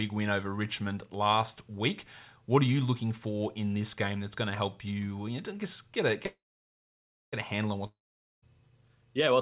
big win over Richmond last week. What are you looking for in this game that's going to help you, you know, get a get a handle on what's Yeah, well,